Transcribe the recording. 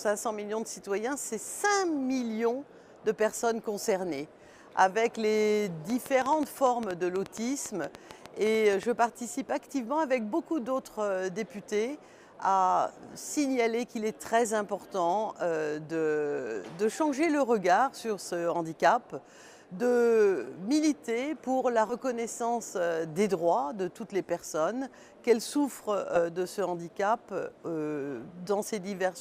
500 millions de citoyens, c'est 5 millions de personnes concernées, avec les différentes formes de l'autisme. Et je participe activement avec beaucoup d'autres députés à signaler qu'il est très important euh, de, changer le regard sur ce handicap, de militer pour la reconnaissance euh, des droits de toutes les personnes, qu'elles souffrent euh, de ce handicap dans ses diverses